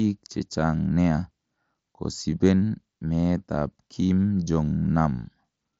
pig chechang nea kosibeen meet ap Kim Jong-nam